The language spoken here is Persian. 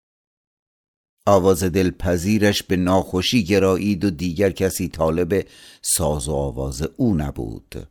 آواز دلپذیرش به ناخوشی گرایید و دیگر کسی طالب ساز و آواز او نبود